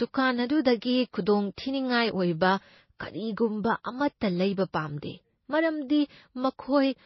ꯗꯨꯀꯥꯟ ꯑꯗꯨꯗꯒꯤ ꯈꯨꯗꯣꯡꯊꯤꯅꯤꯡꯉꯥꯏ ꯑꯣꯏꯕ ꯀꯔꯤꯒꯨꯝꯕ ꯑꯃꯠꯇ ꯂꯩꯕ ꯄꯥꯝꯗꯦ ꯃꯔꯝꯗꯤ ꯃꯈꯣꯏ